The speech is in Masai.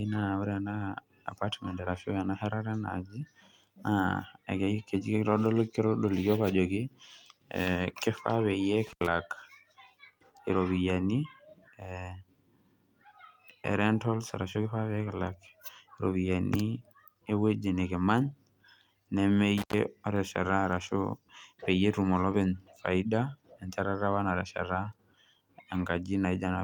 enkae ore ena shetata enaaji naa ketodol iyook ajoki kefaa peyie kilak iropiyiani e rentals ashuu kenare nekilak iropiyiani ewueji nekimany neme otesheta peyie etum olopeny foida ena sheteta apa natesheta apa enkaji naijo